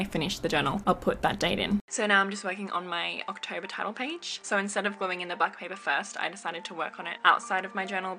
finish the journal, I'll put that date in. So now I'm just working on my October title page. So instead of gluing in the black paper first, I decided to work on it outside of my journal